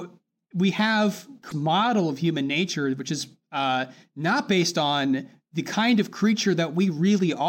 we have model of human nature, which is uh, not based on the kind of creature that we really